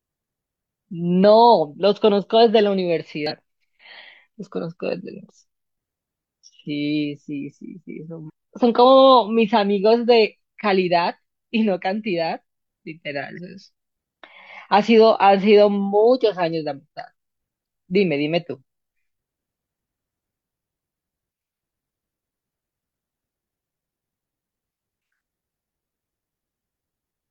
no, los conozco desde la universidad, los conozco desde la universidad. Sí, sí, sí, sí, son son como mis amigos de calidad y no cantidad, literal, entonces. Ha sido, han sido muchos años de amistad. Dime, dime tú.